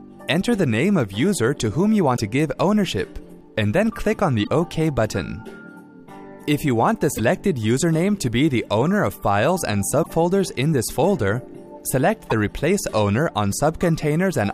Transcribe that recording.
Enter the name of user to whom you want to give ownership, and then click on the OK button. If you want the selected username to be the owner of files and subfolders in this folder, select the Replace Owner on Subcontainers and